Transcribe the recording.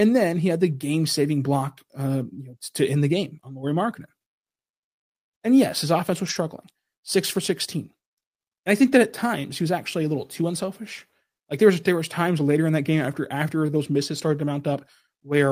and then he had the game saving block uh, you know, to end the game on Lauri Markkanen. And yes, his offense was struggling, six for sixteen. And I think that at times he was actually a little too unselfish. Like there was there was times later in that game after after those misses started to mount up, where